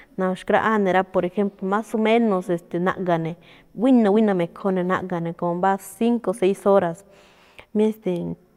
Na̱xkráꞌáá ne̱ rá, por ejemplo, más o menos, e̱ste̱, naꞌga̱ ne̱, buína̱, buína̱ me̱khoo ne̱, naꞌga̱ ne̱ com mbá cinco seis horas. Mí ste̱e̱,